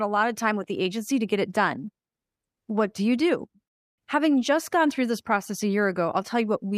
a lot of time with the agency to get it done. What do you do? Having just gone through this process a year ago, I'll tell you what we